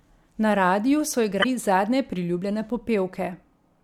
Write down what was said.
Na radiu so igrali zadnje priljubljene popevke.